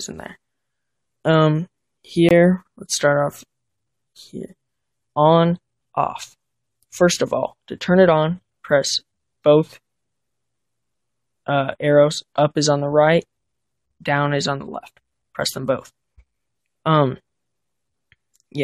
is in there um, here, let's start off here. On, off. First of all, to turn it on, press both uh, arrows. Up is on the right, down is on the left. Press them both. Um, yeah.